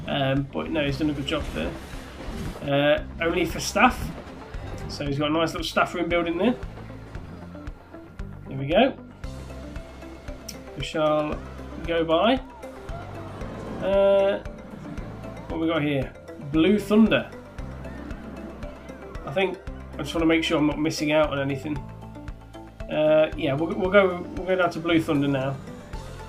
um, but no, he's done a good job there. Uh, only for staff, so he's got a nice little staff room building there. There we go. We shall go by. Uh, what we got here? Blue Thunder. I think I just want to make sure I'm not missing out on anything. Uh, yeah, we'll, we'll go. We'll go down to Blue Thunder now.